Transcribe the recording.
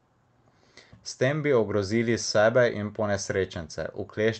S tem bi ogrozili sebe in ponesrečence, ukleščene